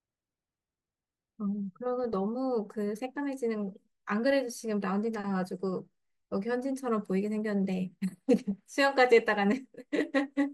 어, 그러고 너무 그 새까매지는, 안 그래도 지금 라운지 나와가지고, 여기 현진처럼 보이게 생겼는데, 수영까지 했다가는,